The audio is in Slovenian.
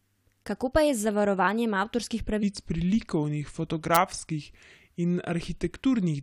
Kako pa je z varovanjem avtorskih pravic pri likovnih, fotografskih in arhitekturnih